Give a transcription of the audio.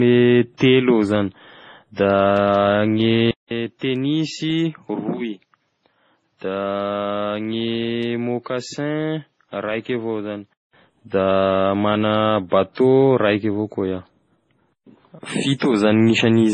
amy telo eo zany, da gne tenisy roy, da gne moccassin raika avao zany da magna bateau raika avao koa iaho, fito eo zany gn'isan'izy